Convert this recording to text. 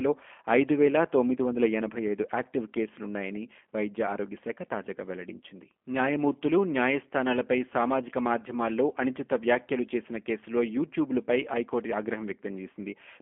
ఐదు వేల తొమ్మిది వందల ఎనభై ఐదు యాక్టివ్ కేసులున్నాయని వైద్య ఆరోగ్య శాఖ తాజాగా వెల్లడించింది న్యాయమూర్తులు న్యాయస్థానాలపై సామాజిక మాధ్యమాల్లో అనిచిత వ్యాఖ్యలు చేసిన కేసులో యూట్యూబ్లపై హైకోర్టు ఆగ్రహం వ్యక్తం చేసింది